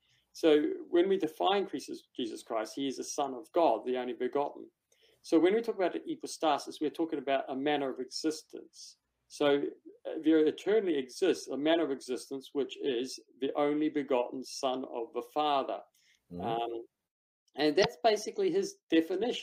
So when we define Jesus Christ, he is the Son of God, the only begotten. So when we talk about hypostasis, we're talking about a manner of existence. So uh, there eternally exists a manner of existence which is the only begotten Son of the Father. Mm. Um, and that's basically his definition.